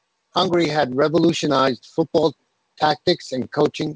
Hungary had revolutionized football tactics and coaching